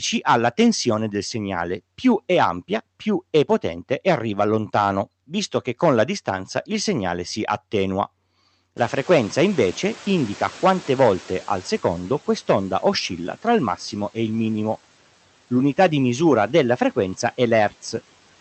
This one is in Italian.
alla tensione del segnale. Più è ampia, più è potente e arriva lontano, visto che con la distanza il segnale si attenua. La frequenza invece indica quante volte al secondo quest'onda oscilla tra il massimo e il minimo. L'unità di misura della frequenza è l'Hertz.